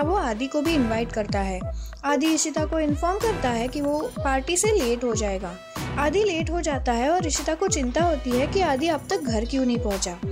वो आदि को भी इनवाइट करता है आदि इशिता को इन्फॉर्म करता है कि वो पार्टी से लेट हो जाएगा आदि लेट हो जाता है और इशिता को चिंता होती है कि आदि अब तक घर क्यों नहीं पहुंचा